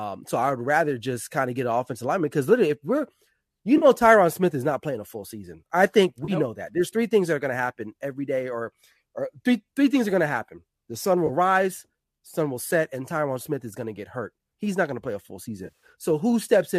Um, so I would rather just kind of get an offensive lineman because literally, if we're you know Tyron Smith is not playing a full season. I think we nope. know that. There's three things that are going to happen every day, or or three three things are going to happen. The sun will rise, sun will set, and Tyron Smith is going to get hurt. He's not going to play a full season. So who steps